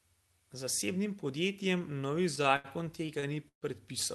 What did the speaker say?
Zasebnim podjetjem novi zakon tega ni predpisal.